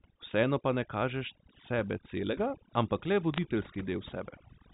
Vseeno pa ne kažeš sebe celega, ampak le voditeljski del sebe.